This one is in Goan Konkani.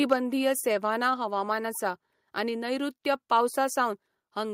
कटिबंधीय सॅव्हाना हवामान आसा, आनी नैऋत्य पावसा सावन